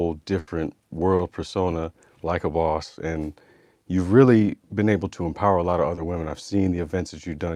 different world persona like a boss and you've really been able to empower a lot of other women. I've seen the events that you've done.